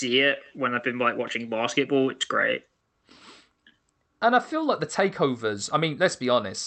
see it, when I've been like watching basketball, it's great. And I feel like the takeovers. I mean, let's be honest.